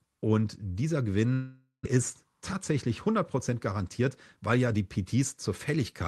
Und dieser Gewinn, ist tatsächlich 100% garantiert, weil ja die PTs zur Fälligkeit